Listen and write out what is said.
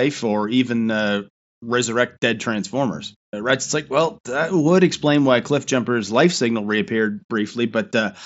life or even uh, resurrect dead Transformers. Uh, Ratchet's like, well, that would explain why Cliffjumper's life signal reappeared briefly, but uh,